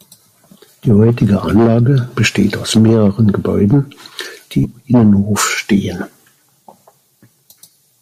Die heutige Anlage besteht aus mehreren Gebäuden, die Innenhof stehen.